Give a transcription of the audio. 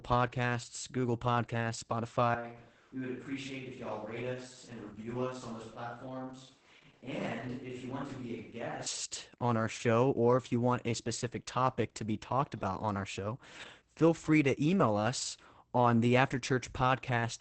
Podcasts, Google Podcasts, Spotify. We would appreciate if y'all rate us and review us on those platforms. And if you want to be a guest on our show or if you want a specific topic to be talked about on our show, feel free to email us on the afterchurchpodcast